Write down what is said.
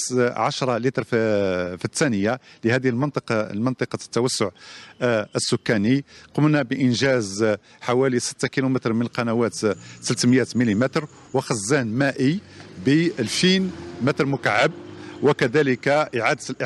10 لتر في الثانيه لهذه المنطقه المنطقه التوسع آه، السكاني قمنا بانجاز حوالي 6 كيلومتر من القنوات 300 ملم وخزان مائي ب 2000 متر مكعب وكذلك إعادة